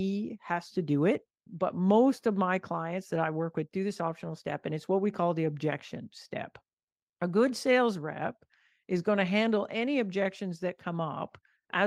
has to do it, but most of my clients that I work with do this optional step, and it's what we call the objection step. A good sales rep is going to handle any objections that come up as